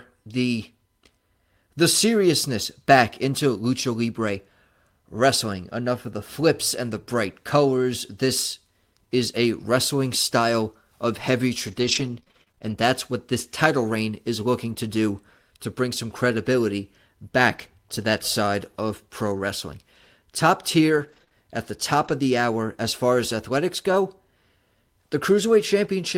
the the seriousness back into lucha libre wrestling. Enough of the flips and the bright colors. This is a wrestling style of heavy tradition and that's what this title reign is looking to do to bring some credibility back to that side of pro wrestling. Top tier at the top of the hour as far as athletics go. The Cruiserweight Championship